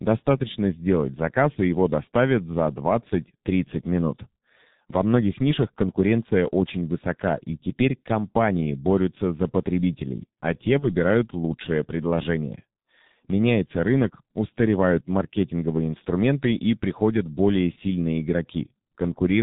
достаточно сделать заказ, и его доставят за 20-30 минут. Во многих нишах конкуренция очень высока, и теперь компании борются за потребителей, а те выбирают лучшее предложение. Меняется рынок, устаревают маркетинговые инструменты и приходят более сильные игроки, конкурировать